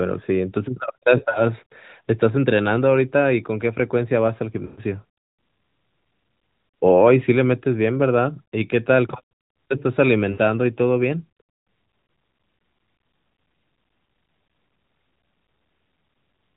pero sí. Entonces, ahorita estás, estás entrenando ahorita y con qué frecuencia vas al gimnasio? Hoy sí le metes bien, ¿verdad? ¿Y qué tal? ¿Cómo te estás alimentando y todo bien?